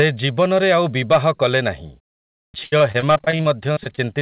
ଜୀବନରେ ଆଉ ବିବାହ କଲେନାହିଁ, ଝିଅ ହେମା ପାଇଁ ମଧ୍ୟ ସେ ଚିନ୍ତିତ